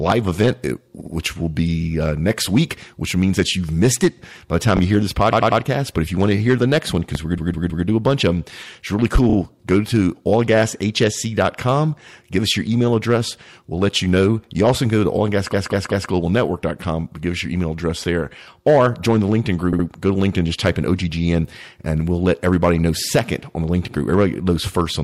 live event, uh, which will be uh, next week, which means that you've missed it by the time you hear this podcast. But if you want to hear the next one, because we're going to do a bunch of them, it's really cool. Go to oilgashse.com, give us your email address. We'll let you know. You also can go to oilandgasglobalnetwork.com, give us your email address there, or join the LinkedIn group. Go to LinkedIn, just type in OGGN, and we'll let everybody know second on the LinkedIn group. Everybody goes first on